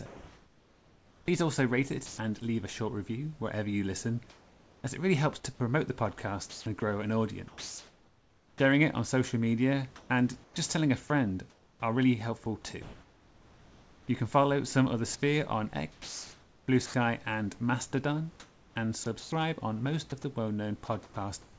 Please also rate it and leave a short review wherever you listen, as it really helps to promote the podcast and grow an audience. Sharing it on social media and just telling a friend are really helpful too. You can follow Some Other Sphere on X, Bluesky, and Mastodon, and subscribe on most of the well known podcast